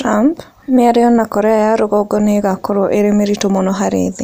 Trump: Mĩario na Korea ya Rũgongo nĩ ĩgakorwo ĩrĩ mĩritũ mũno harĩ thĩ